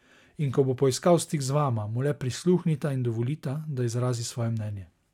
In ko bo poiskal stik z vama, mu le prisluhnita in dovolita, da izrazi svoje mnenje.